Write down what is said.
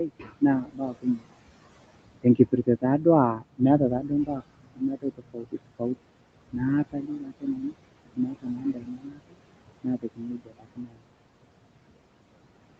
naa mbaa kumoo tenkipirtee taaduo aah meata taaduo mbaa tofautitofauti naaku kajo taake nanu meata naa mbai nemeatai naa teknologia taake nayau